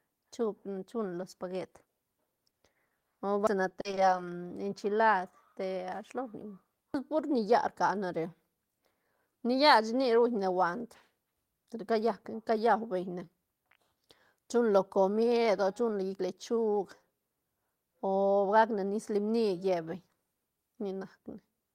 chu- chu ne lo espaget o te enchilad te shi lo rni beñ pur ni yä rca na re ni yä chic nic ruñ ne guant sic li callane cayau beñ ne chu lo comid o chu lo llic lechug o gac ne nis lim ni lle beñ ni nac ne